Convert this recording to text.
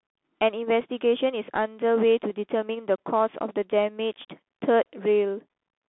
an investigation is under way to determine the cause of the damaged third rail